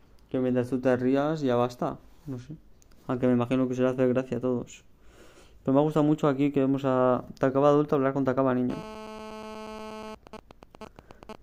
que mientras tú te rías ya basta, no sé. Aunque me imagino que se hacer gracia a todos. Pero me ha gustado mucho aquí que vemos a Takaba adulto hablar con Takaba niño.